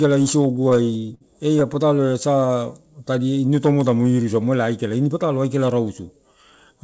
aikala isoguai ei patalo eh sa, niotomuai, tamu iru samu. Ini patalo aikala rausu,